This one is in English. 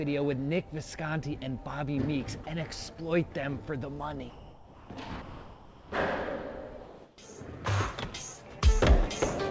video with Nick Visconti and Bobby Meeks and exploit them for the money.